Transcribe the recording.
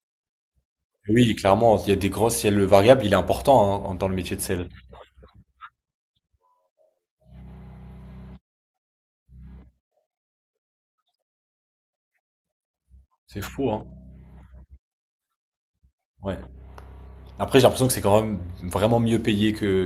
Oui, clairement, il y a des grosses, il y a le variable, il est important hein, en- dans le métier de sales. C'est fou, hein? Ouais. Après, j'ai l'impression que c'est quand même vraiment mieux payé que